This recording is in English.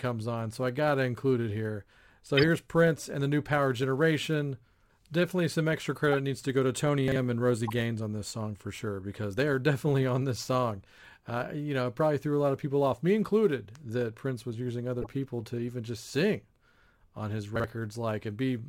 comes on, so I gotta include it here. So here's Prince and the New Power Generation. Definitely some extra credit needs to go to Tony M and Rosie Gaines on this song for sure because they are definitely on this song. Uh, you know, probably threw a lot of people off, me included, that Prince was using other people to even just sing on his records, like and be